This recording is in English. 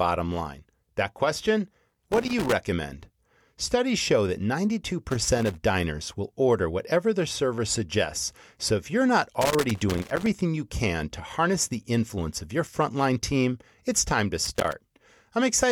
bottom line. That question? What do you recommend? Studies show that 92% of diners will order whatever their server suggests, so if you're not already doing everything you can to harness the influence of your frontline team, it's time to start. I'm excited